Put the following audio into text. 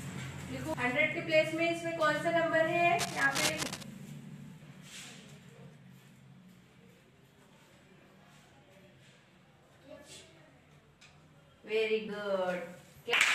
लिखो हंड्रेड के प्लेस में इसमें कौन सा नंबर है यहाँ पे लिखो वेरी गुड